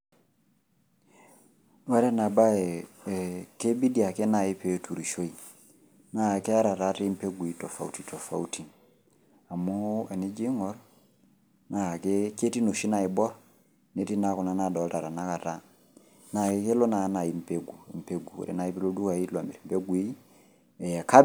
Ore ena bae keibidi ake nayi piiturishoyu. Naa keeta taa dei imbegu tofauti tofauti. Amu te nijo ing'or naa ketii inoshi naibor netiinaa kuna nadolita tena kata, naa kelo naa nai mbegu mbegu ore nai piilo ildukai lomir mbegui neekabich